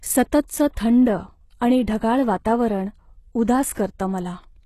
सततचं थंड आणि ढगाळ वातावरण उदास करतं मला.